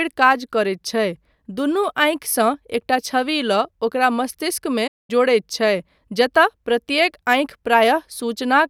काज करैत छै, दुनू आँखिसँ एकटा छवि लऽ ओकरा मस्तिष्कमे जोड़ैत छै जतय प्रत्येक आँखि प्रायः सूचनाक